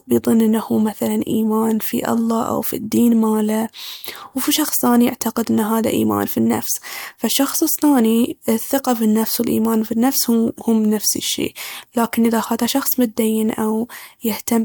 بيضن ان هو مثلاً إيمان في الله أو في الدين ماله، وفي شخص ثاني يعتقد ان هاذا إيمان في النفس. فللشخص الـثاني الثقة بالنفس والإيمان بالنفس هم نفس الشي. لكن اذا هاذا شخص متدين أو يهتم